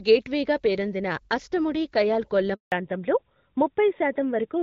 gate వేగా పేరొందిన అష్టముడి కయాల్ కొల్లం ప్రాంతంలో ముప్పై శాతం వరకు